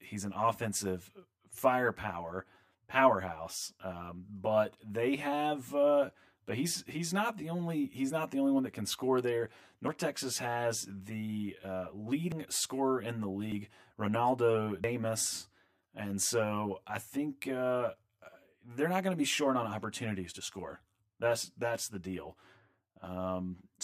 he's an offensive firepower powerhouse. Um, but they have uh, but he's he's not the only he's not the only one that can score there. North Texas has the uh, leading scorer in the league, Ronaldo Damus, and so I think uh, they're not going to be short on opportunities to score. That's that's the deal. Um,